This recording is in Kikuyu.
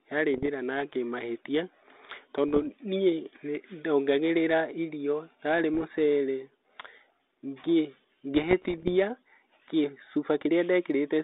yarĩ njĩra na kĩmahĩtia, tondũ niĩ ndongagĩrĩra irio yarĩ mũcere, ngĩhĩtithia gĩcuba kĩrĩa ndekĩrĩte